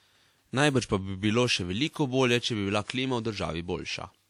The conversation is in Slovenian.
Najbrž pa bi bilo še veliko bolje, če bi bila klima v državi boljša.